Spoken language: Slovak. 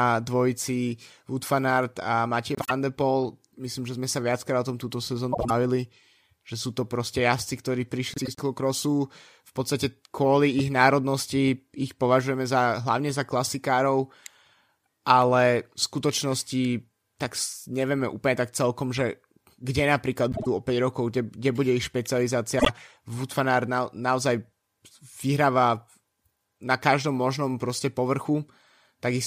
dvojici Wood Fanart a Matie Van de Pol. Myslím, že sme sa viackrát o tom túto sezónu bavili, že sú to proste jazdci, ktorí prišli z cyklokrosu. V podstate kvôli ich národnosti ich považujeme za, hlavne za klasikárov, ale v skutočnosti tak nevieme úplne tak celkom, že kde napríklad budú o 5 rokov, kde, kde bude ich špecializácia. Woodfanár na, naozaj vyhráva na každom možnom proste povrchu.